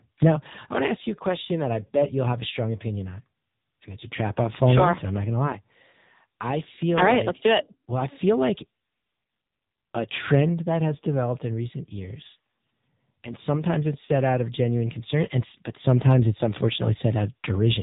Now, I want to ask you a question that I bet you'll have a strong opinion on. And it's a trap I've fallen sure. into. I'm not going to lie. I feel All right, like, let's do it. Well, I feel like a trend that has developed in recent years, and sometimes it's set out of genuine concern, and but sometimes it's unfortunately set out of derision,